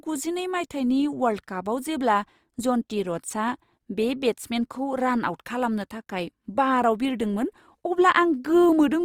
गुजिनै मायथाइनि वार्ल्ड कापआव जेब्ला ज'न्टी र'ड्सआ बे बेटसमेनखौ रान आउट खालामनो थाखाय बाराव बिरदोंमोन, अब्ला आं गोमोदोंमोन!